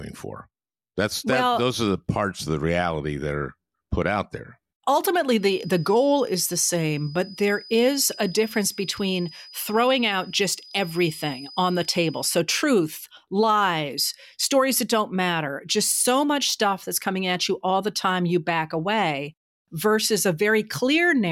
for. That's that. Well, those are the parts of the reality that are put out there. Ultimately, the the goal is the same, but there is a difference between throwing out just everything on the table. So truth, lies, stories that don't matter, just so much stuff that's coming at you all the time. You back away versus a very clear